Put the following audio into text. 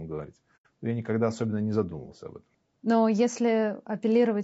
говорить. Но я никогда особенно не задумывался об этом. Но если апеллировать